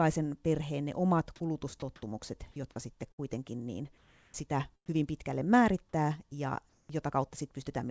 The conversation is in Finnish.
jokaisen perheen ne omat kulutustottumukset, jotka sitten kuitenkin niin sitä hyvin pitkälle määrittää ja jota kautta sitten pystytään